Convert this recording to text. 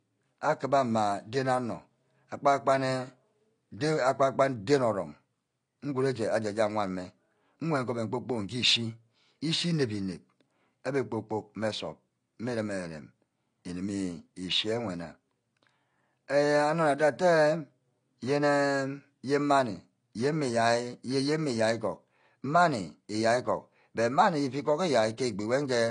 akiba mma ren onor akpan akpan den orung nguru aje je awan mme nwan mme oven kpor-kpork nge echi. echi nep-enep agbe kpor-kpork mme nsup mme reme arem îgume ishi ewe nna eh anor nna dotte yene. yen mani yen mmi iyai ígug. mani nìyai igug. but mani îgug íyai ke egbi wer nje ye